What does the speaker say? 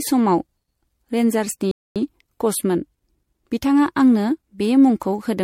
समाव रेन्जार्सनि क'चमोन, बिथाङा आंनो बे मुंखौ